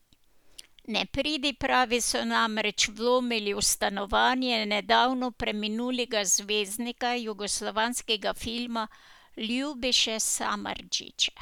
Nepridipravi so namreč vlomili v stanovanje nedavno preminulega zvezdnika jugoslovanskega filma Ljubiše Samardžića.